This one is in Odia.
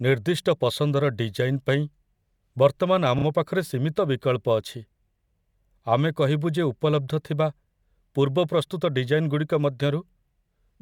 ନିର୍ଦ୍ଦିଷ୍ଟ ପସନ୍ଦର ଡିଜାଇନ ପାଇଁ ବର୍ତ୍ତମାନ ଆମ ପାଖରେ ସୀମିତ ବିକଳ୍ପ ଅଛି। ଆମେ କହିବୁ ଯେ ଉପଲବ୍ଧ ଥିବା ପୂର୍ବ ପ୍ରସ୍ତୁତ ଡିଜାଇନଗୁଡ଼ିକ ମଧ୍ୟରୁ